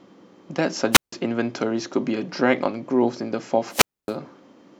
that suggests inventories could be a drag on growth in the fourth